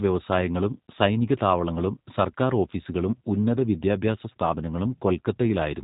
വ്യവസായങ്ങളും സൈനിക താവളങ്ങളും സർക്കാർ ഓഫീസുകളും ഉന്നത വിദ്യാഭ്യാസ സ്ഥാപനങ്ങളും കൊൽക്കത്തയിലായിരുന്നു.